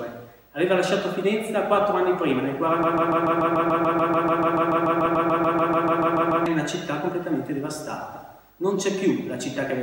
aveva lasciato Fidenza quattro anni prima, nel 1941. una città completamente devastata. Non c'è più la città che aveva